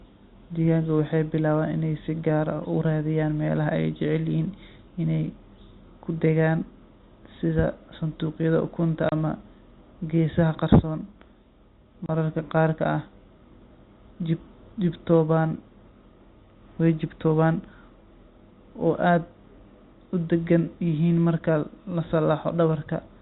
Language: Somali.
digaga waxay bilaban in ay siagar ah u radiyan melaha ay jecelyahin inay kudagan sida santuqyada ukunta ama gesaha qarson. mararka qarka ah way jigtooban o ad udagan yahin marka lasalaxo dabarka